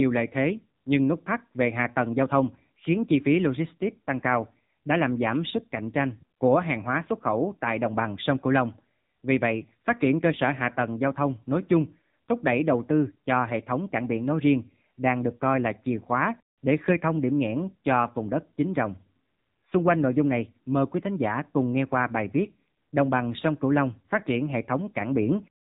nhiều lợi thế, nhưng nút thắt về hạ tầng giao thông khiến chi phí logistics tăng cao, đã làm giảm sức cạnh tranh của hàng hóa xuất khẩu tại đồng bằng sông Cửu Long. Vì vậy, phát triển cơ sở hạ tầng giao thông nói chung, thúc đẩy đầu tư cho hệ thống cảng biển nói riêng đang được coi là chìa khóa để khơi thông điểm nghẽn cho vùng đất chính rồng. Xung quanh nội dung này, mời quý thính giả cùng nghe qua bài viết Đồng bằng sông Cửu Long phát triển hệ thống cảng biển